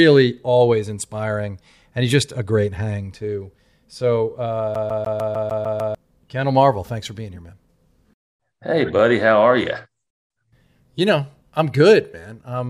really always inspiring. And he's just a great hang, too. So, uh, Kendell Marvel, thanks for being here, man. Hey, buddy, how are you? You know, I'm good, man. I'm